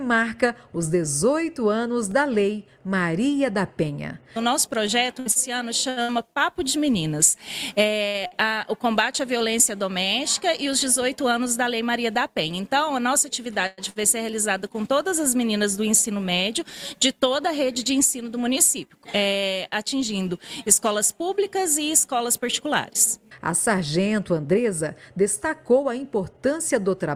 marca os 18 anos da Lei Maria da Penha. O nosso projeto esse ano chama Papo de Meninas, é, a, o combate à violência doméstica e os 18 anos da Lei Maria da Penha. Então, a nossa atividade vai ser realizada com todas as meninas do ensino ensino médio de toda a rede de ensino do município, é, atingindo escolas públicas e escolas particulares. A sargento Andresa destacou a importância do